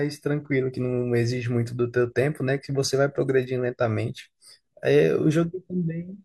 mais tranquilo, que não exige muito do teu tempo, né? Que você vai progredindo lentamente. É, o jogo também.